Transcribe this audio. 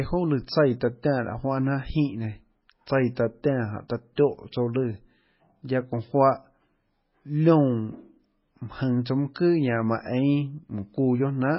taã tiánã juáhã jnanà jínhã nenã tsaíã taã tiánã jáhå taã tióhå tsouã lùã guiaâ çounã juáhã liónã jønå tsouã mønâ çøà ñanã manã eínâ mùhå çuuã guionâ